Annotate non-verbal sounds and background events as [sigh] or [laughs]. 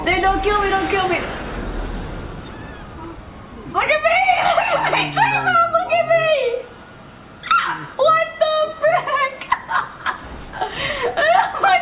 They don't kill me, don't kill me! Look at me! Look at me! look at me! Ah, what the frick? [laughs] oh my